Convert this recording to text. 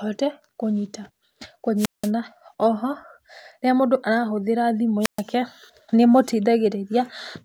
cihote kũnyita kũnyitana. O ho, rĩrĩa mũndũ arahũthĩra thimũ yake nĩ ĩmũteithagĩrĩria,